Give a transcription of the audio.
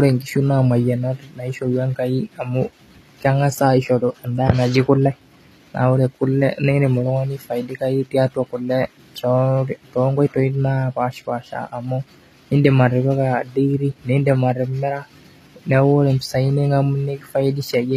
ore inkishu naa imayianat naishorua enkai, idim oltungani aifaidikayu tiatua kule too inkoitoi naapash paasha, amu idim atimira ,